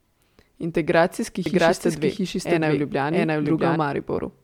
Integracijski hiši sta dve, ena je v Ljubljani, druga v Mariboru.